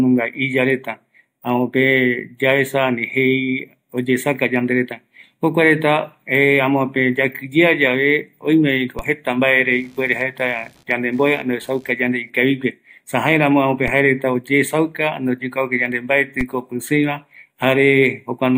iya reta, amope yaesa ani jei, oyesaka yande reta, jukuareta amoape yakiyeayae, oimeviko jeta vaera ipuere mbaere yandemboe, ani oesaka yande ikavigue, esa jaeramo jaereta oyesauka, ani oyekuauka yande, mbaetiko pisiiva jare jokua